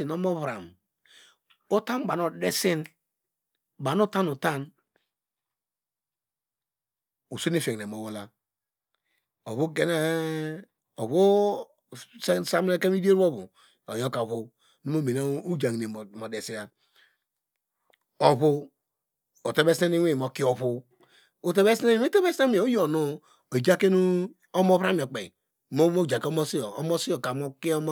nu omovram utam baw nu odesin, baw nu ota otan osene fihine niowola ovu sumineke mu idier mu ovu momene okonu jahine mudesiya ovu utebe sineniwin mokie ovu iwin tevesinem ojake omovuram kpei ojake omomosi ka